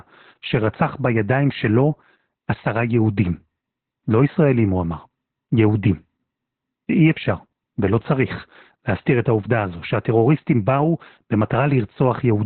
שרצח בידיים שלו עשרה יהודים. לא ישראלים, הוא אמר, יהודים. אי אפשר ולא צריך להסתיר את העובדה הזו שהטרוריסטים באו במטרה לרצוח יהודים.